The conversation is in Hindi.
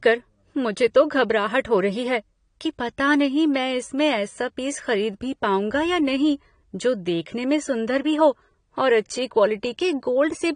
मुझे तो घबराहट हो रही है कि पता नहीं मैं इसमें ऐसा पीस खरीद भी पाऊंगा या नहीं जो देखने में सुंदर भी हो और अच्छी क्वालिटी के गोल्ड से